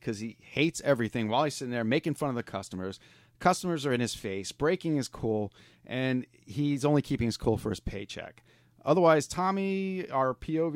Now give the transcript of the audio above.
because he hates everything while he's sitting there making fun of the customers. Customers are in his face. Breaking is cool, and he's only keeping his cool for his paycheck. Otherwise, Tommy, our POV